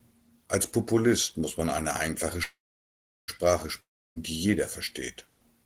Als Populist muss man eine einfache Sprache die jeder versteht.